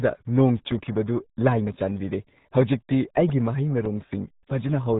ꯅꯣꯡ ꯆꯨꯈꯤꯕꯗꯨ ꯂꯥꯏꯅ ꯆꯥꯟꯕꯤꯔꯦ꯫ ꯍꯧꯖꯤꯛꯇꯤ ꯑꯩꯒꯤ ꯃꯍꯩ-ꯃꯔꯣꯡꯁꯤꯡ ꯐꯖꯅ